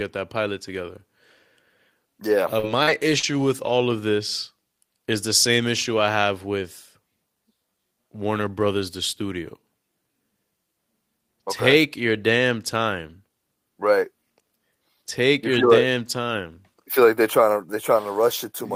get that pilot together. Yeah. Uh, my issue with all of this is the same issue I have with Warner Brothers, the studio. Okay. Take your damn time. Right. Take you your damn like, time. I feel like they're trying to they're trying to rush it too